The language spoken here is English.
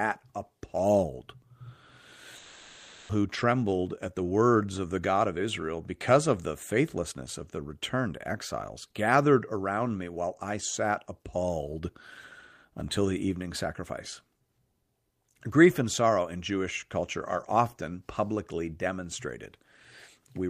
appalled. who trembled at the words of the God of Israel because of the faithlessness of the returned exiles gathered around me while I sat appalled until the evening sacrifice. Grief and sorrow in Jewish culture are often publicly demonstrated. We